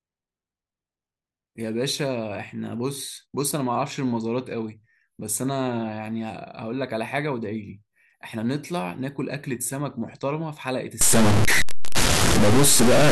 يا باشا احنا بص بص انا ما اعرفش المزارات قوي بس انا يعني هقول لك على حاجه وادعي لي احنا نطلع ناكل اكله سمك محترمه في حلقه السمك ده بص بقى